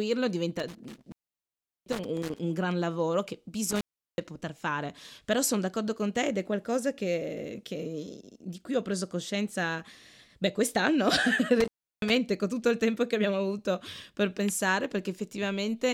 diventa, un gran lavoro che bisognerebbe poter fare. Però sono d'accordo con te ed è qualcosa che, che, di cui ho preso coscienza Beh, quest'anno, recentemente, con tutto il tempo che abbiamo avuto per pensare, perché effettivamente,